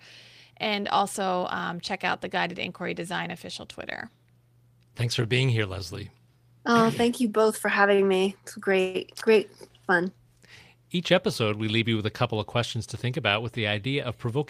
and also um, check out the Guided Inquiry Design official Twitter. Thanks for being here, Leslie. Oh, thank you both for having me. It's great, great fun. Each episode, we leave you with a couple of questions to think about with the idea of provoking